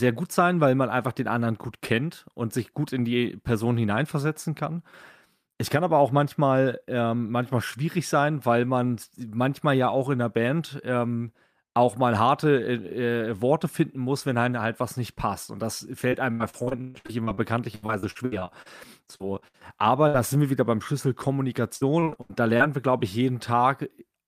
sehr gut sein, weil man einfach den anderen gut kennt und sich gut in die Person hineinversetzen kann. Es kann aber auch manchmal, ähm, manchmal schwierig sein, weil man manchmal ja auch in der Band ähm, auch mal harte äh, äh Worte finden muss, wenn einem halt was nicht passt. Und das fällt einem bei Freunden natürlich immer bekanntlicherweise schwer. So, aber da sind wir wieder beim Schlüssel Kommunikation und da lernen wir, glaube ich, jeden Tag